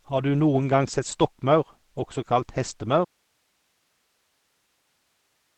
Har du noen gang sett stokkmaur, også kalt hestemaur,